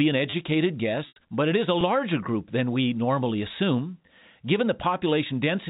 be an educated guess, but it is a larger group than we normally assume. Given the population density